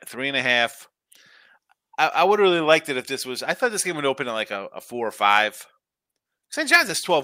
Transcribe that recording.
Three and a half. I, I would really liked it if this was. I thought this game would open at like a, a four or five. St. John's has twelve